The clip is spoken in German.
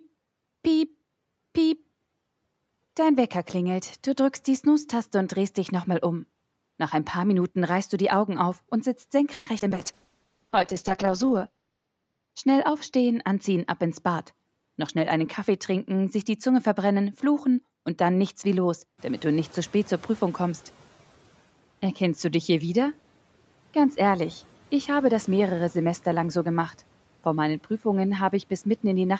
piep, piep. Dein Wecker klingelt, du drückst die Snooze-Taste und drehst dich nochmal um. Nach ein paar Minuten reißt du die Augen auf und sitzt senkrecht im Bett. Heute ist ja Klausur. Schnell aufstehen, anziehen, ab ins Bad. Noch schnell einen Kaffee trinken, sich die Zunge verbrennen, fluchen und dann nichts wie los, damit du nicht zu spät zur Prüfung kommst. Erkennst du dich hier wieder? Ganz ehrlich, ich habe das mehrere Semester lang so gemacht. Vor meinen Prüfungen habe ich bis mitten in die Nacht